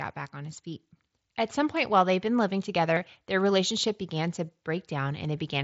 got back on his feet. At some point while they've been living together, their relationship began to break down and they began